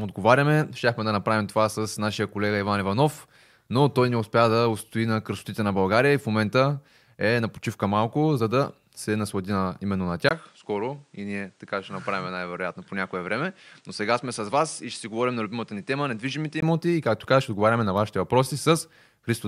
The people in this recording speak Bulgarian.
отговаряме. Щяхме да направим това с нашия колега Иван Иванов, но той не успя да устои на красотите на България и в момента е на почивка малко, за да се наслади на, именно на тях скоро и ние така ще направим най-вероятно по някое време. Но сега сме с вас и ще си говорим на любимата ни тема недвижимите имоти и както казах ще отговаряме на вашите въпроси с Христо